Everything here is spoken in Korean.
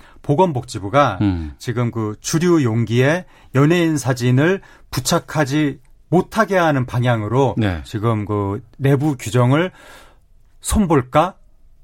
보건복지부가 음. 지금 그 주류 용기에 연예인 사진을 부착하지 못하게 하는 방향으로 네. 지금 그 내부 규정을 손볼까